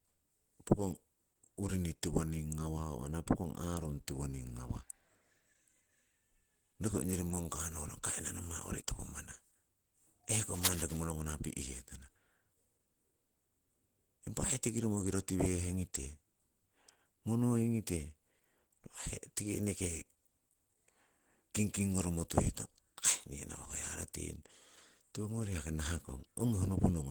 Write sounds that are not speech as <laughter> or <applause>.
pokong urini tiwoning ngawah oo ana pokong aarung tiwoning ngawah, <noise> roki ongyori mongka no'ra ana kai nommai owori topo manah, ehkong manni monomono pi'hetana, impah aii tiki romoki rotiwehngite monoingite aii tiki eneke kingking ngoromo tuhetong akai nii ana uwakoya rotingnana. Tiwongori yaki nahakong, ongi hongoponongu